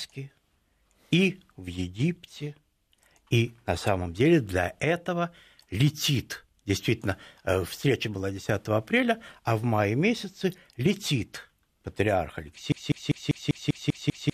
и в Египте. И на самом деле для этого летит. Действительно, э, встреча была 10 апреля, а в мае месяце летит патриарх Алексей.